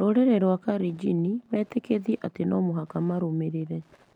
Rũrĩrĩ rwa Kalenjin metĩkĩtie atĩ no mũhaka marũmĩrĩre